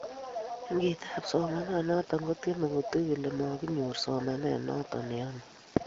ngitaap somananatok kotyeme kotuuch kole maginyoor somanet noto neyame